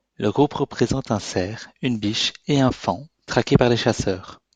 Le groupe représente un cerf, une biche et un faon, traqués par des chasseurs.